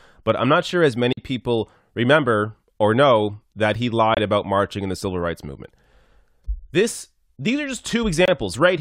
But I'm not sure as many people remember or know that he lied about marching in the civil rights movement. This, these are just two examples right